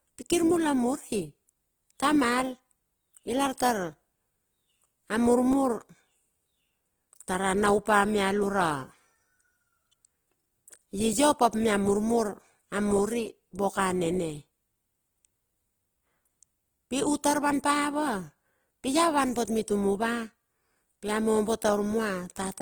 pikir mula muri? Tamal. Ilartar amurmur, tar anaupa mia lura yiop ap mia murmur, amuri vuoka nene. Pi utar vanpa ava? Pi ia van bot mitumova, pi a mombo tur mua tata.